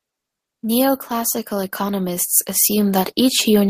Neoclassical economists assume that each "unit"